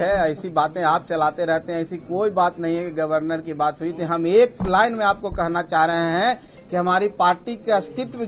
है ऐसी बातें आप चलाते रहते हैं ऐसी कोई बात नहीं है कि गवर्नर की बात हुई थी हम एक लाइन में आपको कहना चाह रहे हैं कि हमारी पार्टी के अस्तित्व